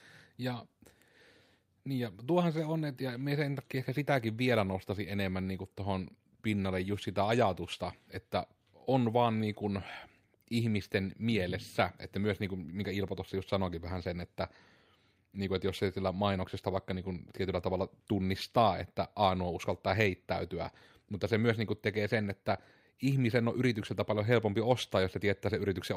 Ja, niin ja tuohan se on, että ja me sen takia ehkä sitäkin vielä nostasi enemmän niin tuohon pinnalle just sitä ajatusta, että on vaan niin kuin ihmisten mielessä, että myös niin kuin, minkä Ilpo tuossa just sanoikin vähän sen, että niin kuin, että jos ei sillä mainoksesta vaikka niin kuin, tietyllä tavalla tunnistaa, että Aano uskaltaa heittäytyä, mutta se myös niin kuin, tekee sen, että ihmisen on yritykseltä paljon helpompi ostaa, jos se tietää sen yrityksen